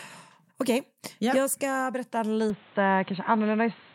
Okej, okay. yeah. jag ska berätta lite kanske annorlunda